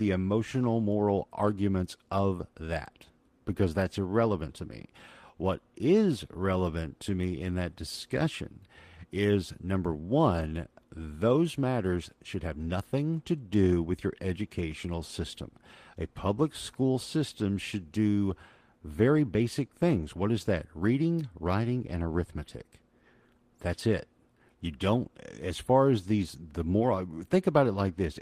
the emotional, moral arguments of that because that's irrelevant to me. What is relevant to me in that discussion is number one, those matters should have nothing to do with your educational system. A public school system should do very basic things. What is that? Reading, writing, and arithmetic. That's it you don't as far as these the more I, think about it like this